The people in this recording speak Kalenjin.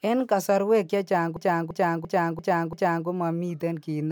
En kasarwek chechang ko momiten kiit